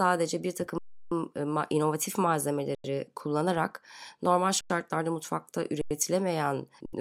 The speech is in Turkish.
sadece bir takım e, inovatif malzemeleri kullanarak normal şartlarda mutfakta üretilemeyen